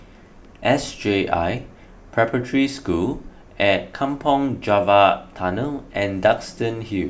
S J I Preparatory School Kampong Java Tunnel and Duxton Hill